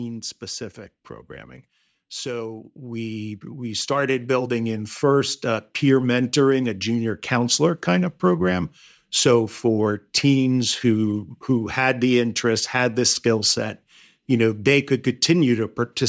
teen specific programming. So we we started building in first uh, peer mentoring, a junior counselor kind of program. So for teens who who had the interest, had the skill set, you know, they could continue to participate